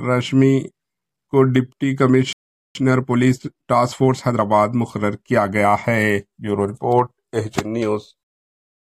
रश्मि को deputy commissioner police task force Hyderabad मुकर किया गया है ब्यूरो रिपोर्ट एच न्यूज़